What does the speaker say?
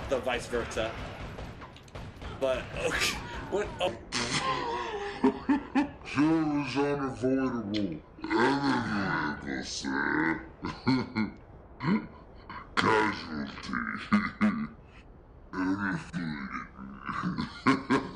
the vice versa. But okay, what? Oh, sir, it was unavoidable. Unavoidable, sir. Casualty. unavoidable.